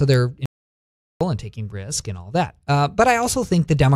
they're and taking risk and all that. Uh, but I also think the